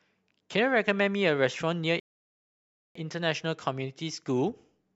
can you recommend me a restaurant near International Community School